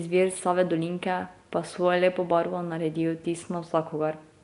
izvir Save Dolinke, pa s svojo lepo barvo naredijo vtis na vsakogar.